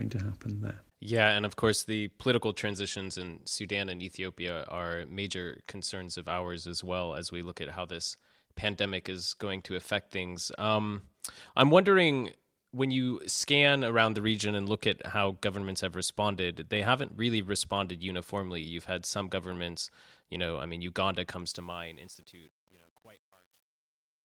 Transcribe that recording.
to happen there. Yeah, and of course, the political transitions in Sudan and Ethiopia are major concerns of ours as well as we look at how this pandemic is going to affect things. Um, I'm wondering when you scan around the region and look at how governments have responded, they haven't really responded uniformly. You've had some governments, you know, I mean, Uganda comes to mind, institute, you know, quite harsh lockdowns